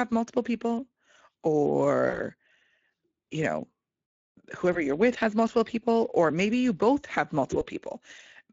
multiple people or you know whoever you're with has multiple people or maybe you both have multiple people